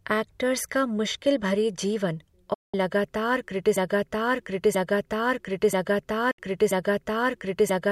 actors का मुश्किल भरे जीवन लगातार क्रिटिसिज़्म